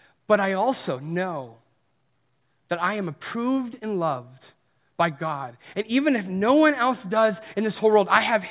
But I also know that I am approved and loved by God. And even if no one else does in this whole world, I have